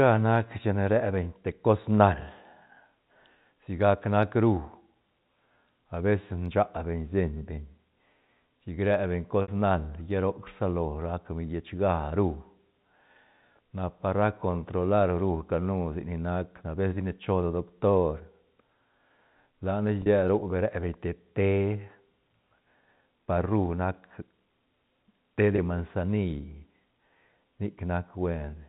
nac chine re beñ te cos nal si gac nac rú abeces ncha beñ rcein beñ chi re beñ cos nal lla roc rsalo rac beñ llehcga rú na par rac controlar rú ca nu sic ni nac ne abeces ti ne chon lo doctor la ne sied ru beñ re beñ te té par rú nac té de mansanill nic nac buen